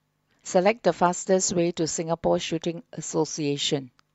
select the fastest way to Singapore Shooting Association